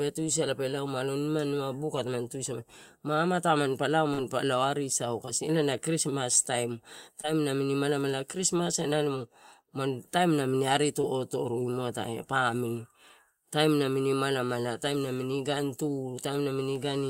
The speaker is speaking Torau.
tusala, ma dipa lauma, ma doni imani buka tamani tusamanito, amatai manpa lao manpa lo ari sau kasi ela na krismas taim namini malamala, krismas, nalo taim namin ri totoru muatae, pamili, taim, namin malamala taini idai tu, taim namini idain